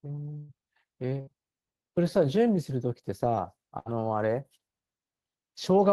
うん。え、これさ、準備するときってさ、あの、あれ、生姜